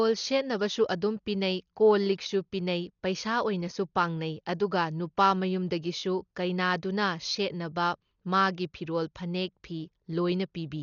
ꯁꯦꯠꯅꯕꯁꯨ ꯑꯗꯨꯝ ꯄꯤꯅꯩ, ꯀꯣꯜ ꯂꯤꯛꯁꯨ ꯄꯤꯅꯩ, ꯄꯩꯁꯥ ꯑꯣꯏꯅꯁꯨ ꯄꯥꯡꯅꯩ, ꯑꯗꯨꯒ ꯅꯨꯄꯥ ꯃꯌꯨꯝꯗꯒꯤꯁꯨ ꯀꯩꯅꯥꯗꯨꯅ ꯁꯦꯠꯅꯕ ꯐꯤ ꯃꯥꯒꯤ ꯐꯤꯔꯣꯜ ꯐꯅꯦꯛ ꯐꯤ ꯂꯣꯢꯅ ꯄꯤꯕꯤ꯫